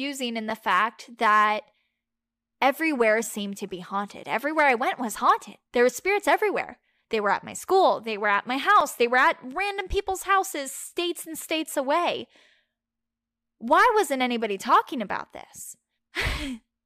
in the fact that everywhere seemed to be haunted. Everywhere I went was haunted. There were spirits everywhere. They were at my school, they were at my house, they were at random people's houses, states and states away. Why wasn't anybody talking about this?